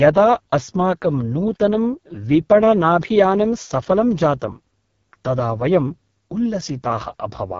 यदा अस्माकं नूतनं विपणनाभियानं सफलं जातं तदा वयं उल्लसिताः अभवाम।